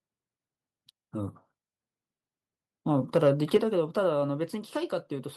うん。まあ、ただ理系だけど、ただあの別に機械科っていうとそ